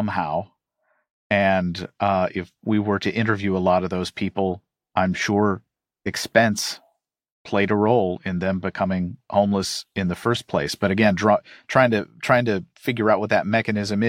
somehow. And uh, if we were to interview a lot of those people, I'm sure expense played a role in them becoming homeless in the first place. But again, draw, trying to trying to figure out what that mechanism